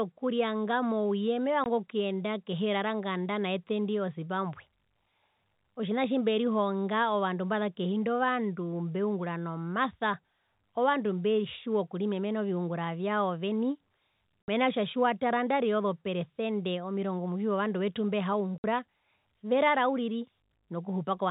rokuringa kouye mevanga okuyenda kehi eraranganda naete ndi o zimbambwe otjina tjimberihonga ovandu mbaza kehindo ovandu mbeungura nomasa ovandu mbetjiwa okurimemena oviungura vyao oveni mena rotja tjiwataara nandarire ozo peresende zovandu vetu mbahaungura verara uiri nokuhupa